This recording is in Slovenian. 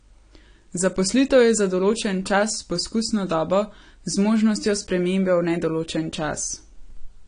Zaposlitev je za določen čas s poskusno dobo z možnostjo spremembe v nedoločen čas.